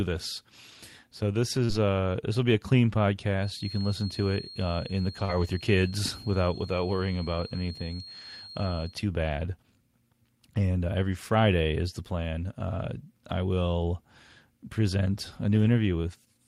this. So this is uh, this will be a clean podcast. You can listen to it uh, in the car with your kids without without worrying about anything uh, too bad. And uh, every Friday is the plan. Uh, I will present a new interview with